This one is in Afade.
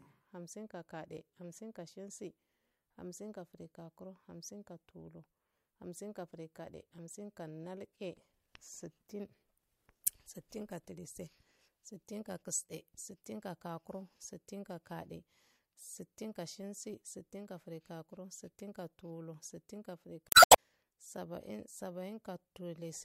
hamsindage hamsin kashensi hamshinkkagrigokuro hansinka tulur hamsin ka grigade hamsinka grigokuro hamsinka nalge sittin sittinkatise sittinkkiste sittinka gakuro sittinka shensi sittinta girgakuro sittinka shensi sittinta grigakuro sittin tulur sittin ka rigade sabin sabain katlise